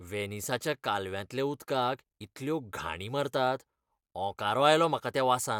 व्हेनिसाच्या कालव्यांतल्या उदकाक इतल्यो घाणी मारतात. ओंकारो आयलो म्हाका त्या वासान.